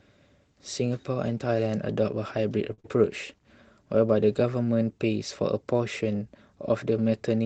Singapore and Thailand adopt a hybrid approach whereby the government pays for a portion of the maternity